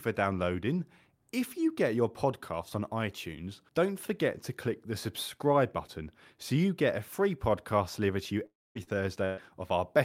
for downloading. If you get your podcast on iTunes, don't forget to click the subscribe button so you get a free podcast delivered to you Thursday of our best